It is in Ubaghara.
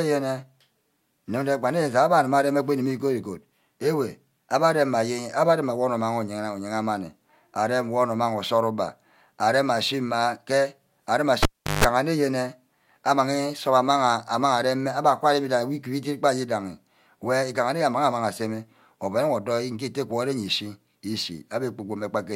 nneyene. debe nne-yene sai abbe aremime egud-egud ewe. abbe arem. abbe remma wonu umang uyera manni. arem ashi-mma nne yene ke amang nsup amang reme. abba ka rem owidaha wor igerege gba owidaha. wor igaha nne amang amang aseme oven wor ordor ike worhore ishi eshi abba kpor-kpork mme gba ke